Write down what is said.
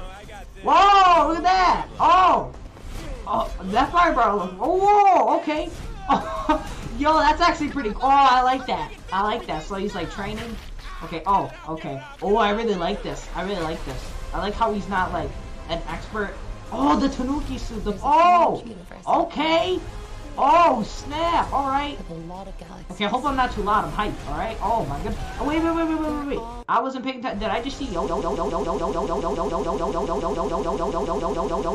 Oh, Whoa! Look at that. Oh, oh, that fireball. Oh, Whoa! Okay. Oh, yo, that's actually pretty. Oh, I like that. I like that. So he's like training. Okay. Oh, okay. Oh, I really like this. I really like this. I like how he's not like an expert Oh, the Tanuki suit. The, oh, okay. Oh, snap. All right. Okay, I hope I'm not too loud. I'm hyped. All right. Oh, my God. Oh, wait, wait, wait, wait, wait, wait, wait. I wasn't paying attention. Did I just see Yoshi's?